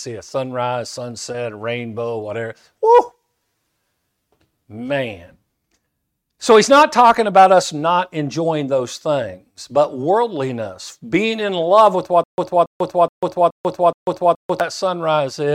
see a sunrise, sunset, rainbow, whatever. Woo! Man. So he's not talking about us not enjoying those things, but worldliness, being in love with what that sunrise